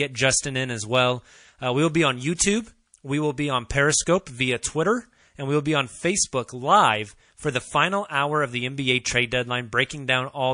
get Justin in as well. Uh, we will be on YouTube. We will be on Periscope via Twitter. And we will be on Facebook Live for the final hour of the NBA trade deadline, breaking down all